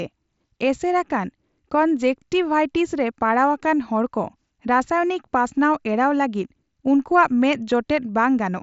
ᱮᱥᱮᱨᱟᱠᱟᱱ conjunctivitis ᱨᱮ ᱯᱟᱲᱟᱣ ᱟᱠᱟᱱ ᱦᱚᱲᱠᱚ ᱨᱟᱥᱟᱭᱱᱤᱠ ᱯᱟᱥᱱᱟᱣ ᱮᱲᱟᱣ ᱞᱟᱹᱜᱤᱫ ᱩᱱᱠᱩᱣᱟᱜ ᱢᱮᱫ ᱡᱚᱴᱮᱫ ᱵᱟᱝ ᱜᱟᱱᱚᱜᱼᱟ